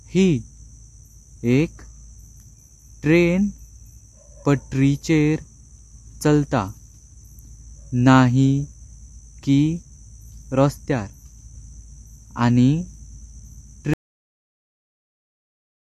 ही एक ट्रेन पत्रीचेर चालता। न्हयीं की रॉस्त्यार आणी